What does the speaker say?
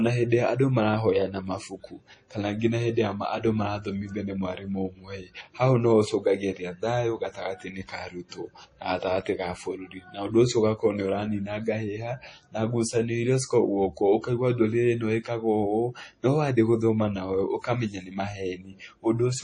hĩndĩ ĩrĩa andũ marahoyana mabuku kana nginya hĩndĩ ĩrĩa andũ marathomithio nĩ mwarimũ ũmwe-ĩ, hau nĩhacongagĩrĩria thayũ gatagatĩ-inĩ ka arutwo na gatagatĩ ga bũrũri na ũndũ ũcio ũgakorwo nĩ ũranina ngahĩha na ngucanio irĩa ikoragwo kuo, ũkaigua ndũrĩrĩ ĩno ĩkaga ũũ, no wathiĩ gũthoma nao ũkamenya nĩ maheni, ũndũ ũcio